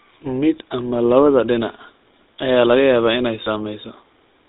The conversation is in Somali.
Mid ama labada dhinac ayaa laga yaabaa inay saameyso.